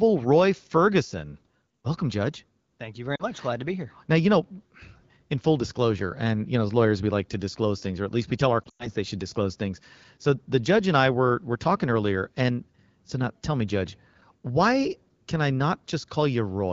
Roy Ferguson. Welcome, Judge. Thank you very much. Glad to be here. Now, you know, in full disclosure, and you know, as lawyers, we like to disclose things, or at least we tell our clients they should disclose things. So the judge and I were were talking earlier, and so now tell me, Judge, why can I not just call you Roy?